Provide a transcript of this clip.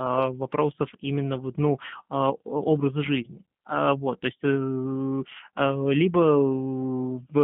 вопросов именно вот, ну, образа жизни. Вот, то есть либо в